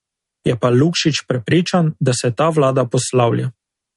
Je pa Lukšič prepričan, da se ta vlada poslavlja.